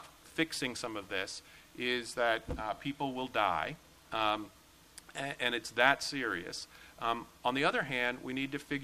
fixing some of this is that uh, people will die, um, and, and it's that serious. Um, on the other hand, we need to figure